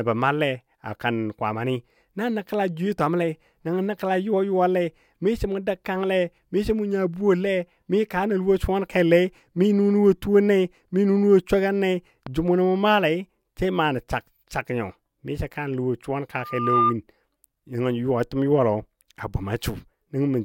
nəbɔ malle a kan Kwaamani, na nəkəla jwiyo twamle nəngɔ nəkəla yuwa yuwal lei miso mʊ dəg kang le miso mu nya buwalle mi ka nəl wo suwan kellei mi nʊnɨ wo tuwon nei mi nʊnɨ wo sogan nei jə mʊnɔ mʊ maalei sai maa nən sag sag nyo misɔ kaa nəl wo suwan kaajəlle wo win, yuwa təm yuwalɔ a bʊma su nəngɔ mə